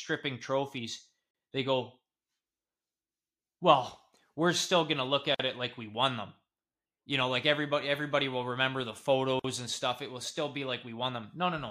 stripping trophies, they go, well, we're still going to look at it like we won them. You know, like everybody everybody will remember the photos and stuff. It will still be like we won them. No, no, no.